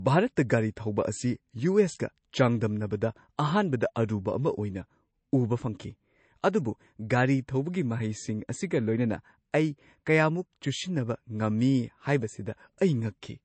ꯚꯥꯔꯠꯇ ꯒꯥꯔꯤ ꯊꯧꯕ ꯑꯁꯤ ꯌꯨ. ꯑꯦꯁ. ꯀ ꯆꯥꯡꯗꯝꯅꯕꯗ ꯑꯍꯥꯟꯕꯗ ꯑꯔꯨꯕ ꯑꯃ ꯑꯣꯏꯅ ꯎꯕ ꯐꯪꯈꯤ, ꯑꯗꯨꯕꯨ ꯒꯥꯔꯤ ꯊꯧꯕꯒꯤ ꯃꯍꯩꯁꯤꯡ ꯑꯁꯤꯒ ꯂꯣꯏꯅꯅ, ꯑꯩ ꯀꯌꯥꯃꯨꯛ ꯆꯨꯁꯤꯟꯅꯕ ꯉꯝꯃꯤ ꯍꯥꯏꯕꯁꯤꯗ ꯑꯩ ꯉꯛꯈꯤ!